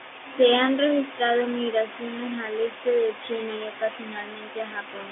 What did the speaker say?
Se han registrado migraciones al este de China, y ocasionalmente a Japón.